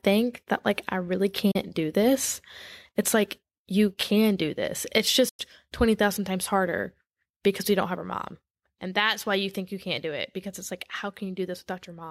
think that like I really can't do this, it's like you can do this. It's just 20,000 times harder because we don't have our mom. And that's why you think you can't do it because it's like how can you do this without your